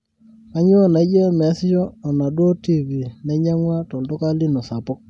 kaiinyoo naijo meesisho onaduo tv nainyagua tolduka lino sapuk